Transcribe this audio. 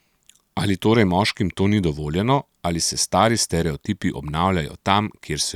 Ali torej moškim to ni dovoljeno, ali se stari stereotipi obnavljajo tam, kjer